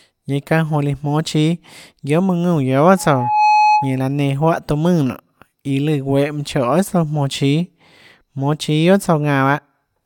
Guiaâ çánhå jonã líã jmónâ chíâ guiohà mønã ðúnã guiohà tsouã ñanã laã nenã juáhã taã mùnã nonê iã lùã guehå mønã choê guiohà tsouã jmonå chíâ jmónâ chíâ guiohà tsouã ðanã bahâ